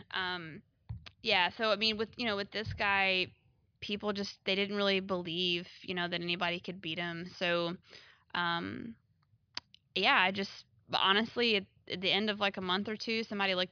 um, yeah so i mean with you know with this guy people just they didn't really believe you know that anybody could beat him so um yeah i just honestly at, at the end of like a month or two somebody looked